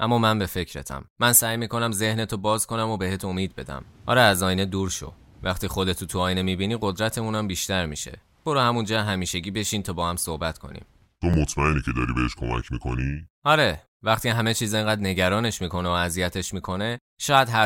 اما من به فکرتم من سعی میکنم ذهنتو باز کنم و بهت امید بدم آره از آینه دور شو وقتی خودتو تو آینه میبینی قدرتمونم بیشتر میشه برو همونجا همیشگی بشین تا با هم صحبت کنیم تو مطمئنی که داری بهش کمک میکنی؟ آره وقتی همه چیز اینقدر نگرانش میکنه و اذیتش میکنه شاید